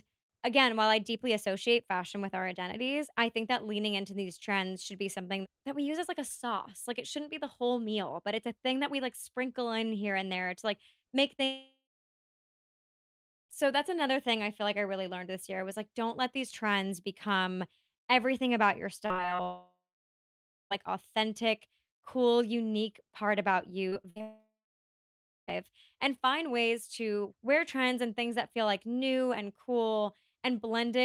again, while I deeply associate fashion with our identities, I think that leaning into these trends should be something that we use as like a sauce. Like it shouldn't be the whole meal, but it's a thing that we like sprinkle in here and there to like make things So that's another thing I feel like I really learned this year was like don't let these trends become everything about your style. like authentic cool, unique part about you, very alive, and find ways to wear trends and things that feel like new and cool and blend